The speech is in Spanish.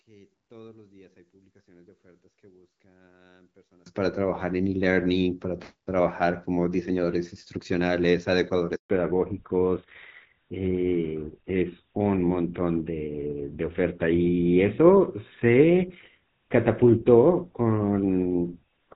que todos los días hay publicaciones de ofertas que buscan personas para trabajar en e-learning, para tra- trabajar como diseñadores instruccionales, adecuadores pedagógicos. eh, es un montón de, de oferta y eso se catapultó con,